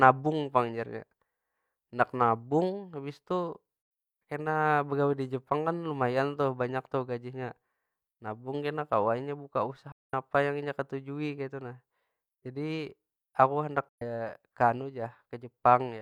menabung pang jar nya. Handak nabung habis tu kena begawi di jepang kan lumayan tuh, banyak tuh gajinya. Nabung kena kawa inya buka usaha napa nang inya ketujui kaytu nah. Jadi, aku handak kaya ka jepang jar.